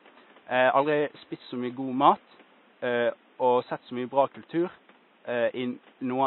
Aldri spist så mye god mat og sett så mye bra kultur in noe